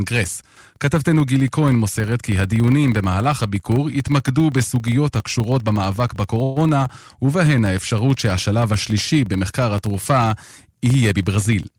קונגרס. כתבתנו גילי כהן מוסרת כי הדיונים במהלך הביקור התמקדו בסוגיות הקשורות במאבק בקורונה, ובהן האפשרות שהשלב השלישי במחקר התרופה יהיה בברזיל.